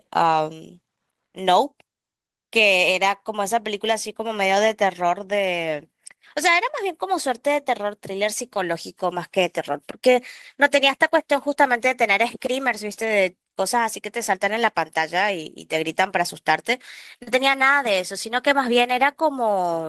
No que era como esa película así como medio de terror de... O sea, era más bien como suerte de terror, thriller psicológico más que de terror, porque no tenía esta cuestión justamente de tener screamers, ¿viste? De cosas así que te saltan en la pantalla y, y te gritan para asustarte. No tenía nada de eso, sino que más bien era como...